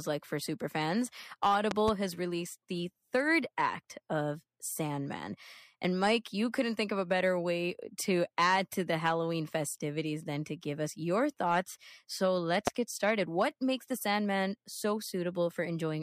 like for superfans, Audible has released the third act of Sandman. And Mike, you couldn't think of a better way to add to the Halloween festivities than to give us your thoughts. So let's get started. What makes the Sandman so suitable for enjoying